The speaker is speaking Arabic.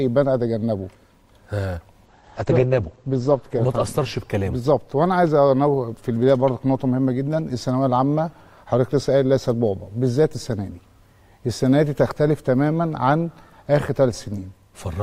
يبقى انا اتجنبه ها. اتجنبه بالظبط كده ما تاثرش بكلامه بالظبط وانا عايز انوه في البدايه برضه نقطه مهمه جدا الثانويه العامه حضرتك لسه قايل ليست بعبع بالذات السنه دي السنه دي تختلف تماما عن اخر ثلاث سنين فرحني